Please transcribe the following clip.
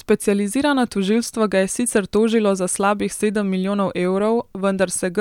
Specializirano tožilstvo ga je sicer tožilo za slabih sedem milijonov evrov, vendar se